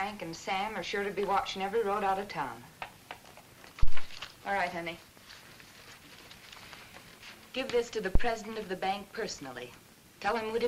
and Sam are sure to be watching every road out of town. All right, honey. Give this to the president of the bank personally. Tell him we